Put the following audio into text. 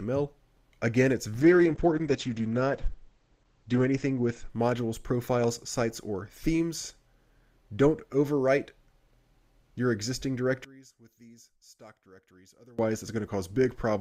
Again, it's very important that you do not do anything with modules, profiles, sites, or themes. Don't overwrite your existing directories with these stock directories. Otherwise, it's going to cause big problems